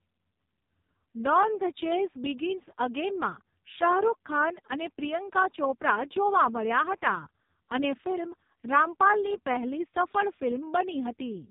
Don the Chase Begins અગેનમાં શાહ રૂખ ખાન અને પ્રિયંકા ચોપરા જોવા મળ્યા હતા અને ફિલ્મ રામપાલની પહેલી સફળ ફિલ્મ બની હતી.